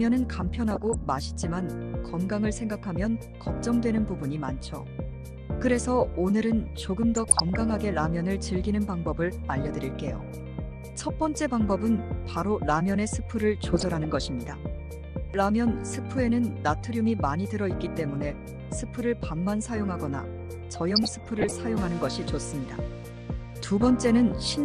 라면은 간편하고 맛있지만 건강을 생각하면 걱정되는 부분이 많죠. 그래서 오늘은 조금 더 건강하게 라면을 즐기는 방법을 알려드릴게요. 첫 번째 방법은 바로 라면의 스프를 조절하는 것입니다. 라면 스프에는 나트륨이 많이 들어있기 때문에 스프를 반만 사용하거나 저염 스프를 사용하는 것이 좋습니다. 두 번째는